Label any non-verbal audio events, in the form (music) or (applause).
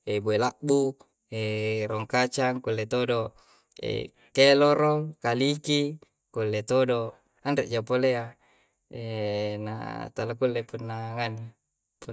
E bue labbu, (hesitation) raung kacang, kulle todo'. Ekeloro, kaliki, kulle todo'. Anreja pole yya. (hesitation) na talakkulle punna nganui,